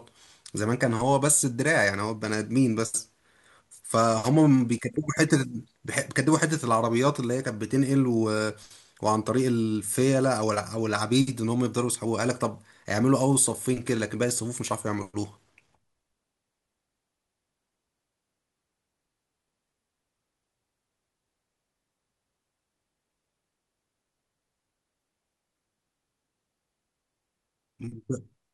زمان كان هو بس الدراع يعني هو بني ادمين بس فهم بيكتبوا حته بح- بيكتبوا حته العربيات اللي هي كانت بتنقل و... وعن طريق الفيله او الع... او العبيد ان هم يقدروا يسحبوها قال لك طب اعملوا اول صفين كده لكن باقي الصفوف مش عارفين يعملوها